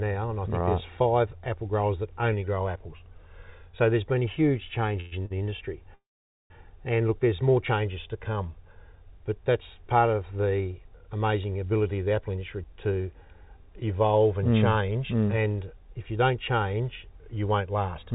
now, and I think right. there's five apple growers that only grow apples. So there's been a huge change in the industry. And look, there's more changes to come. But that's part of the amazing ability of the Apple industry to evolve and mm. change. Mm. And if you don't change, you won't last.